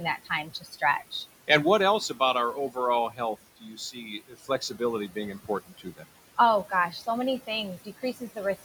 that time to stretch. And what else about our overall health do you see uh, flexibility being important to then? Oh gosh, so many things. Decreases the risk